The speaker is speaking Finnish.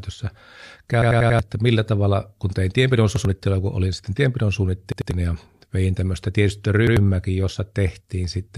käytössä, käytössä että millä tavalla, kun tein tienpidon suunnittelua, kun olin sitten tienpidon suunnittelijana ja vein tämmöistä tiestöryhmäkin, jossa tehtiin sitten,